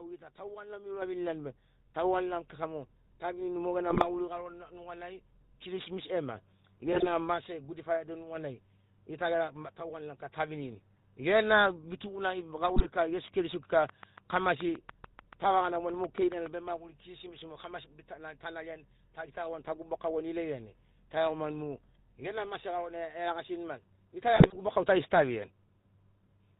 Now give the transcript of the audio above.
au gita tauganira mo irauvinirani be tauganira kika mo ta vinini mo gena maguri garona nuganai kirismisi ema gena mase gudfaraide nuganai gita gera tauganira kika tavinini gena vitugunagi gauveiri kika iesu keriso kika kamasi ta vaganamoani mo keinana be maguri kirismisi mo kamasi bitana tanariani tagitagauani taguba kauani ila ilanai taiagomani mu gena mase garona eragasini nai gita gera vegubakau tu aigesi taveiani